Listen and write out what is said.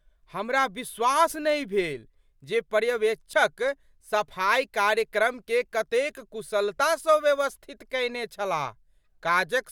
हमरा विश्वास नहि भेल जे पर्यवेक्षक सफाइ कार्यक्रमकेँ कतेक कुशलता सँ व्यवस्थित कयने छलाह! काजक